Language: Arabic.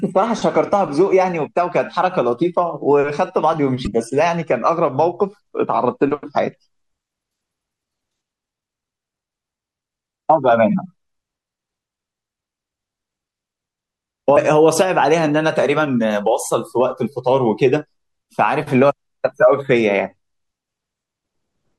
بصراحه شكرتها بذوق يعني وبتاع وكانت حركه لطيفه وخدت بعضي ومشيت بس ده يعني كان اغرب موقف اتعرضت له في حياتي اه بامانه هو هو صعب عليها ان انا تقريبا بوصل في وقت الفطار وكده فعارف اللي هو قوي فيا يعني